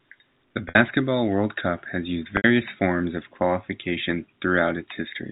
The Basketball World Cup has used various forms of qualification throughout its history.